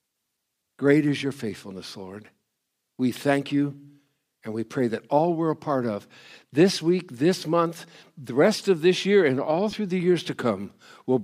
Great is your faithfulness, Lord. We thank you and we pray that all we're a part of this week, this month, the rest of this year, and all through the years to come will